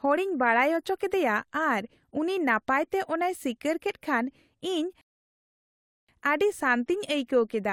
ᱦᱚᱲᱤᱧ ᱵᱟᱰᱟᱭ ᱟᱪᱚ ᱠᱮᱫᱮᱭᱟ ᱟᱨ ᱩᱱᱤ ᱱᱟᱯᱟᱭᱛᱮ ᱚᱱᱟᱭ ᱥᱤᱠᱟᱹᱨ ᱠᱮᱫ ᱠᱷᱟᱱ ᱤᱧ ᱟᱹᱰᱤ ᱥᱟᱹᱱᱛᱤᱧ ᱟᱹᱭᱠᱟᱹᱣ ᱠᱮᱫᱟ